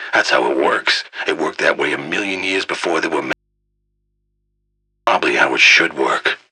That's how it works. It worked that way a million years before there were men probably how it should work.